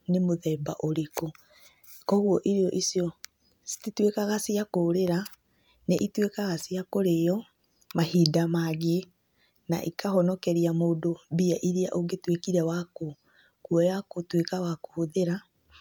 nĩ mũthemba ũrĩkũ. Kogwo irio icio cititwĩkaga cia kũrĩra nĩ itwĩkaga cia kũrĩywo mahinda mangĩ na ikahonokeri mũndũ mbia iria ũngĩtuĩkire wa, kuoya gũtwĩka wa kũhũthĩra,